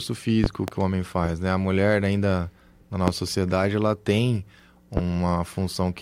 físico que o homem faz, né? A mulher ainda na nossa sociedade ela tem uma função que